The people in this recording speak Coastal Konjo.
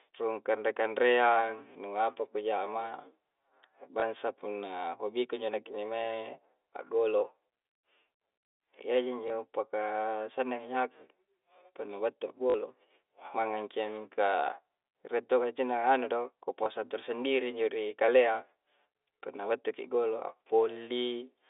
rung kanre-kanreang. Nu apa kujama, bansa punna hobiku njo nakke nni mae, aggolo'. Iyya ji injo ampaka sannangi nyahaku punna battua a'golo'. Mangngang ki iyya mingka rie' to' gacinna anu do, kepuasang tersendiri injo ri kalea punna battuki a'golo', appolli,